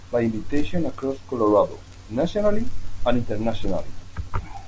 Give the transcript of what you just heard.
by invitation across Colorado, nationally and internationally.